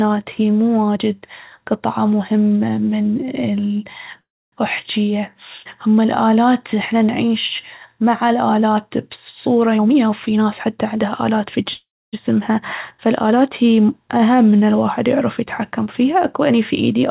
هي مو واجد قطعة مهمة من الأحجية. أما الآلات، احنا نعيش مع الآلات بصورة يومية، وفي ناس حتى عندها آلات في جسمها. فالآلات هي أهم أن الواحد يعرف يتحكم فيها، أكو أني في إيدي